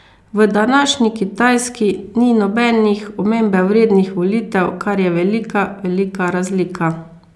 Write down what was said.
V današnji Kitajski ni nobenih omembe vrednih volitev, kar je velika, velika razlika.